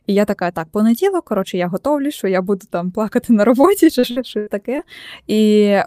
І я така, так, понеділок, коротше, я готовлю, що я буду там плакати на роботі, чи щось таке. І